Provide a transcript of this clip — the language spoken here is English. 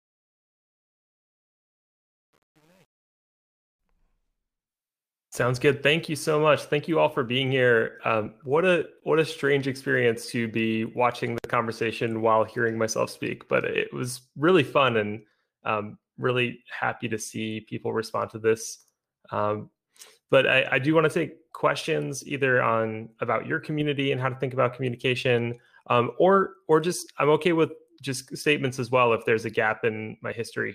out to me. But thanks, and let's go to Q and A. Sounds good. Thank you so much. Thank you all for being here. Um, what a what a strange experience to be watching the conversation while hearing myself speak, but it was really fun and um, really happy to see people respond to this. Um, but I, I do want to take questions either on about your community and how to think about communication, um, or or just I'm okay with just statements as well if there's a gap in my history